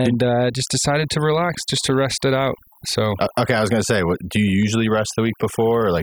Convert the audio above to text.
uh, just decided to relax, just to rest it out. So uh, okay, I was going to say, what, do you usually rest the week before, or like